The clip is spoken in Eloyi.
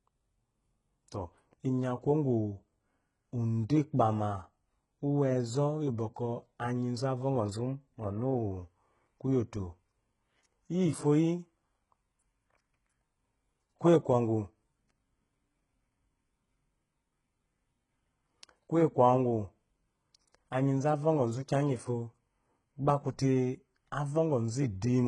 to inyi aku kuwo ngu udu gbama enzo iyi bɔkɔ anyi zo a fhongɔzu mu koyi ótó iya foyi fo bga akute afhogwɔzu idu lyi